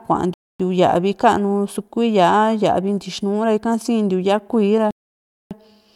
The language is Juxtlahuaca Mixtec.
kuantiu yavi ka´nu sukuilla a yavi ntixinu ra ika sintiu yá´a kuíí ra